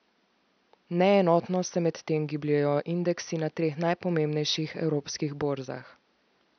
Neenotno se medtem gibljejo indeksi na treh najpomembnejših evropskih borzah.